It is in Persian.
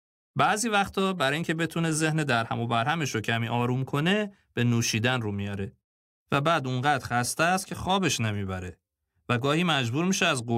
بعضی وقتا برای اینکه بتونه ذهن در هم و برهمش رو کمی آروم کنه به نوشیدن رو میاره و بعد اونقدر خسته است که خوابش نمیبره و گاهی مجبور میشه از